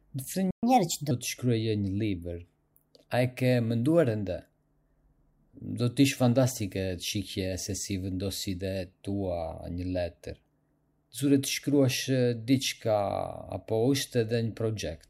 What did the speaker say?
Më the njëherë që doje të shkruaje një libër... a e ke menduar ende? Do të ishte fantastike të shihje sesi i vendos idetë e tua në letër. Zure të shkruash diçka apo është ende një projekt?